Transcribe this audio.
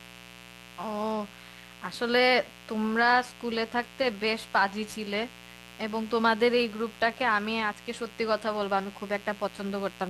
ও আসলে তোমরা স্কুলে থাকতে বেশ পাজি ছিলে এবং তোমাদের এই গ্রুপটাকে আমি আজকে সত্যি কথা বলবো আমি খুব একটা পছন্দ করতাম